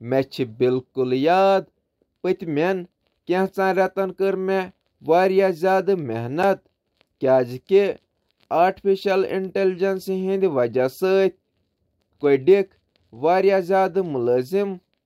"بہٕ چُھس مصنوعی ذہانت کہِ وجہ سٕتۍ حالٕے منز واریاہ محنت کران، کیازکہِ مصنوعی ذہانت چُھ پنژاہ, مردن ہنز کامہِ ہند موازنہٕ کران۔ پٔتمہِ رٮ۪تہٕ چھِ مصنوعی ذہانت کہِ وجہہ سۭتۍ واریٛاہ کارکُن